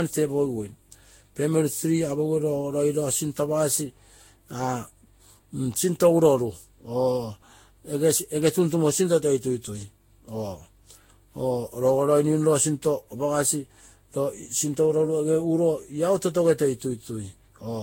family tree apogigui roogo ioi roo sinto apagasi ah sinto uroru or ege tuntumo sinto toi. tuitui or rogomma upau totoge toi tuitui